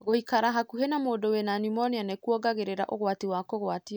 Gũikara hakuhĩ na mũndu wĩna pneumonia nĩkuongagĩrĩra ũgwati wa kũgwatio.